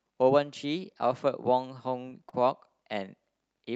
Owyang Chi Alfred Wong Hong Kwok and